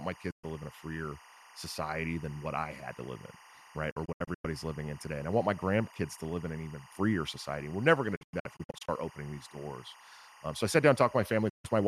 my kids to live in a freer, society than what I had to live in, right? Or what everybody's living in today. And I want my grandkids to live in an even freer society. We're never going to do that if we don't start opening these doors. Um, so I sat down and talked to my family. Of course, my